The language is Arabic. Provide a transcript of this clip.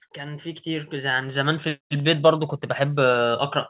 كان في كتير كذا يعني زمان في البيت برضو كنت بحب آه، اقرا